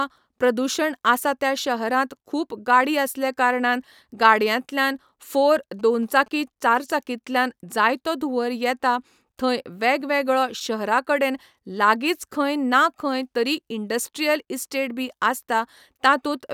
प्रदूशण आसा त्या शहरांत खूब गाडी आसले कारणान गाडयांतल्यान फोर दोनचाकी चारचाकीतल्यान जायतो धुंवर येता थंय वेगवेगळो शहरां कडेन लागींच खंय ना खंय तरी इंडस्ट्रीयल इस्टेट बी आसता तातूंत